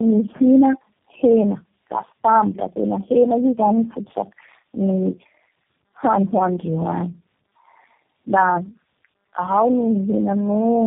misy ny hany nentimpaharaza ao gny corba, ao ny harira, ao ny koa ny hmissizy io zany da salade miaraky amin'ny poivron da tsy hadino ny couscous io